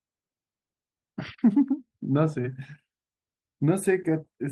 no sé, no sé, Kat,